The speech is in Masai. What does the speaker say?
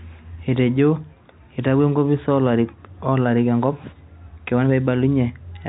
Etejo itawuo enkopis o lorik enkop kwon peibelekenye